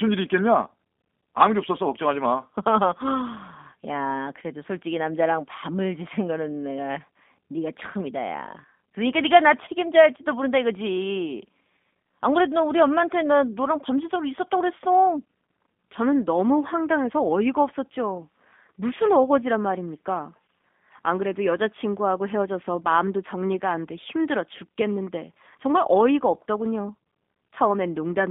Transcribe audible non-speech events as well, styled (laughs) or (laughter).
일이 있겠냐? 아무 일 없었어 걱정하지 마. (laughs) 야 그래도 솔직히 남자랑 밤을 지낸 거는 내가 네가 처음이다야. 그러니까 네가 나 책임져야 할지도 모른다 이거지. 안 그래도 너 우리 엄마한테 나 너랑 밤새도록 있었다고 그랬어. 저는 너무 황당해서 어이가 없었죠. 무슨 어거지란 말입니까? 안 그래도 여자친구하고 헤어져서 마음도 정리가 안 돼 힘들어 죽겠는데 정말 어이가 없더군요. 처음엔 농담인가